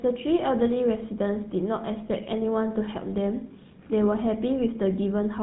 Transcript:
the three elderly residents did not expect anyone to help them they were happy with the given